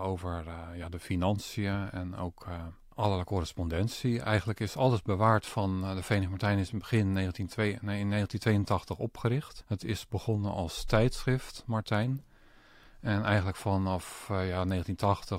over eh, ja, de financiën en ook uh, allerlei correspondentie. Eigenlijk is alles bewaard van de Verenigde Martijn is begin nee, in 1982 opgericht. Het is begonnen als tijdschrift Martijn. En eigenlijk vanaf ja, 1980,